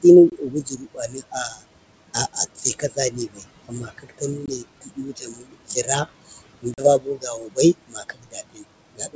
Gadini wujuru va əfe i kazani bai. amma kaktanu nai tə'yu jlamu jləra, əmda vabo gawa bai, gəma kak daten. gadau